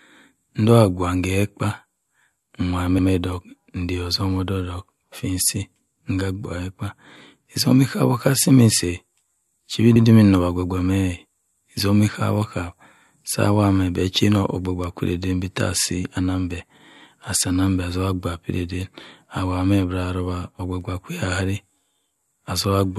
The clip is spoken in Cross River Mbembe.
ke ekpa, nwa meh dok, isọhm ihap-ohap, si mo nsi chiwi-chidi nrowa agba-agba mah itom ihap-ohap, asi anagh beh atogha abuagh pi didane okpei kwa abuagha ade atuaka